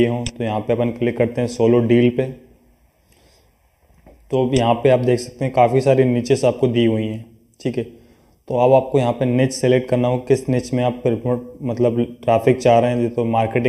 हों तो यहाँ पे अपन क्लिक करते हैं सोलो डील पे तो यहाँ पे आप देख सकते हैं काफ़ी सारी नीचेस आपको दी हुई हैं ठीक है तो अब आपको यहाँ पे निच सेलेक्ट करना हो किस निच में आप प्रमोट मतलब ट्रैफिक चाह रहे हैं तो मार्केटिंग